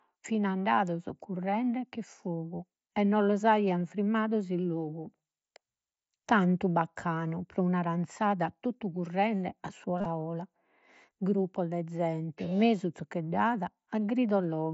fin'andados currende che fogu, e no los aian frimmados in logu. Tantu baccanu pro un'aranzada totu currende a su 'ola 'ola, gruppos de zente mesu zoccheddada a gridos